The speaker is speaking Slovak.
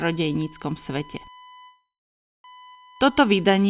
čarodejníckom svete. Toto vydanie,